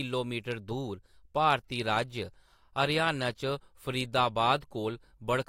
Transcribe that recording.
kilometre दूर, भारती राज्य हरियाणा च फरीदाबाद कोल बड़खल